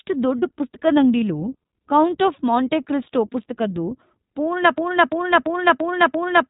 ದೊಡ್ಡ್ ಪುಸ್ತಕದಂಗ್ಡಿಲೂ "Count of Monte Cristo" ಪುಸ್ತಕದ್ದು ಪೂರ್ಣಪಾಠ